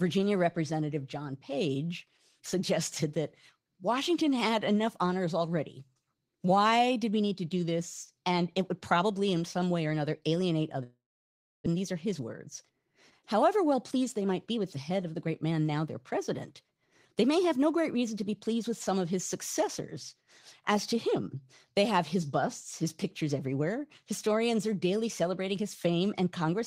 Virginia Representative John Page suggested that Washington had enough honors already. Why did we need to do this? And it would probably, in some way or another, alienate other And these are his words. However well pleased they might be with the head of the great man now their president, they may have no great reason to be pleased with some of his successors. As to him, they have his busts, his pictures everywhere. Historians are daily celebrating his fame, and Congress